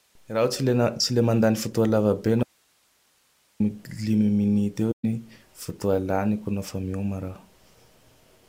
Raho tsy le-ts-le mandany fotoa lavabe nao amin'ny Limy minity ny fotoa laniko nao mioma raho.